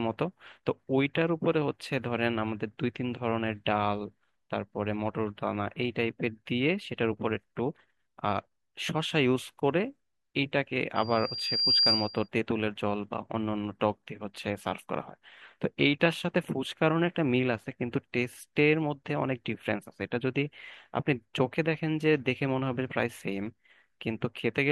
মতো তো ওইটার উপরে হচ্ছে ধরেন আমাদের দুই তিন ধরনের ডাল তারপরে মটর দানা এই টাইপের দিয়ে সেটার উপর একটু আহ, শসা ইউজ করে এইটাকে আবার হচ্ছে ফুচকার মতো তেঁতুলের জল বা অন্যান্য টক দিয়ে হচ্ছে সার্ভ করা হয় তো এইটার সাথে ফুচকার অনেক একটা মিল আছে কিন্তু টেস্টের মধ্যে অনেক ডিফারেন্স আছে এটা যদি আপনি চোখে দেখেন যে দেখে মনে হবে প্রায় সেম কিন্তু খেতে